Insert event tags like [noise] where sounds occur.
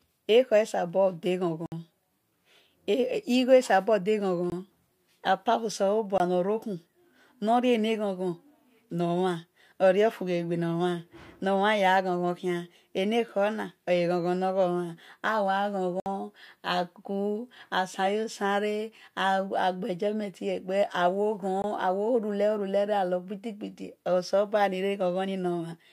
[unintelligible] igho sabor de-ghonghon apart from oselobua nor-ro khu nor rie ne-ghon-ghon nor mhan orio-fubhe ghe no mhan nor mhan yan ya ghu ghon gho khian ene kho na o e̱ ghon-ghon nor ghor mhan aku sanyo sanre ah gbe joimenti yeh ghe arule yo rule re aruo gbidi-gbidi osenobuo rie neh ghon ghon ni nor mhan